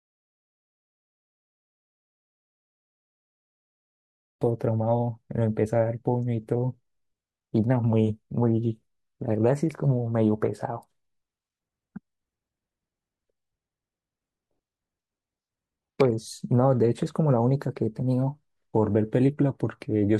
Todo traumado, lo empezó a dar puño y todo. Y no, muy, muy, la verdad sí es como medio pesado. Pues no, de hecho es como la única que he tenido por ver película, porque yo